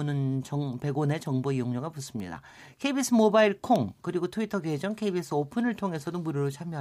장문은 100원의 정보 이용료가 붙습니다. KBS 모바일 콩 그리고 트위터 계정 KBS 오픈을 통해서도 무료로 참여하실